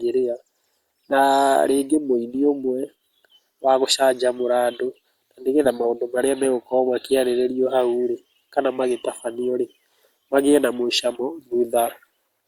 mangĩrĩa, na rĩngĩ mwĩĩni ũmwe wa gũcanjamũra andũ, na nĩ getha maũndũ marĩa megũkorwo makĩarĩrĩrio hauĩ, kana magĩtabanioĩ, magĩe na mũcamo thutha